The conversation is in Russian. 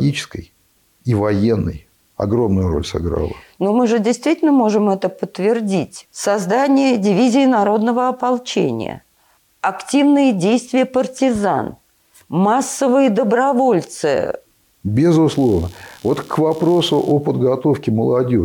идеологической, и военной огромную роль сыграла. Но мы же действительно можем это подтвердить. Создание дивизии народного ополчения, активные действия партизан, массовые добровольцы. Безусловно. Вот к вопросу о подготовке молодежи.